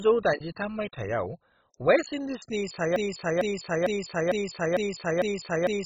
1983 माइथायाव वेस्ट इन्डीजनि सायाव